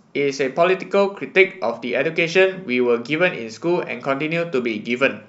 it's a political critique of the education we were given in school and continue to be given